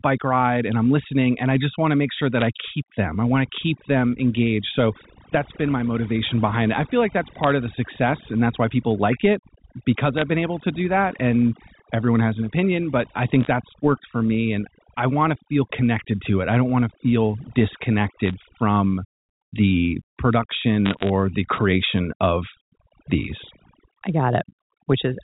bike ride and I'm listening and I just want to make sure that I keep them. I want to keep them engaged. So that's been my motivation behind it. I feel like that's part of the success and that's why people like it because I've been able to do that and everyone has an opinion, but I think that's worked for me and I want to feel connected to it. I don't want to feel disconnected from the production or the creation of these. I got it, which is